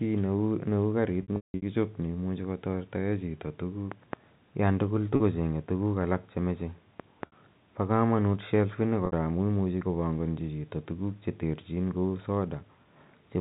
neu karit ne kikichop ne imuchi kotortae chito tuguk yan tugul tukocheng'e tuguk alak che mache. Pa kamanut sheldini kora amu imuchi kopanganchi chito tuguk che terchin kou soda, chepo